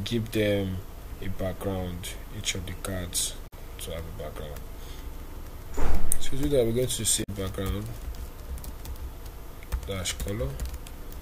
give them a background each of the cards to have a background so to do that we're going to save background dash color